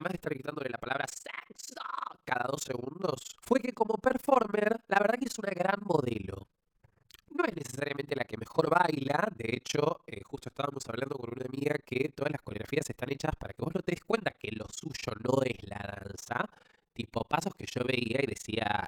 de estar gritándole la palabra sexo cada dos segundos, fue que como performer, la verdad que es una gran modelo. No es necesariamente la que mejor baila, de hecho, eh, justo estábamos hablando con una amiga que todas las coreografías están hechas para que vos no te des cuenta que lo suyo no es la danza, tipo pasos que yo veía y decía,